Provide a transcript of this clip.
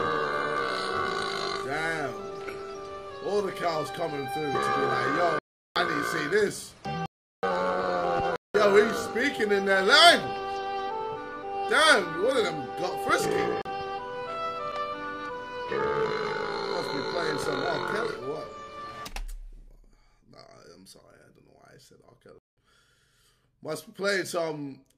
all the cows coming through to be like, yo, I, I need to see this. Hey, yo, he's speaking in their language. Damn, one of them got frisky. Must be playing some R. Kelly. What? Nah, I'm sorry. I don't know why I said R. Kelly. Must be playing some.